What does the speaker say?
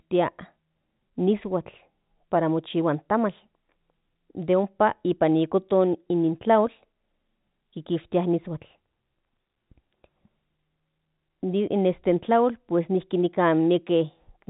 in isguatl para mo chihu in tamatl de ompa nika ni koton in klaotl kikishtia in ishguatl in este klaotl nikan mieke